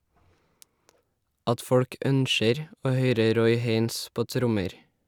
- At folk ønskjer å høyre Roy Haynes på trommer.